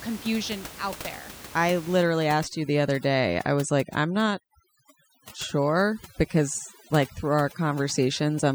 confusion out there. I literally asked you the other day, I was like, I'm not sure because, like, through our conversations, I'm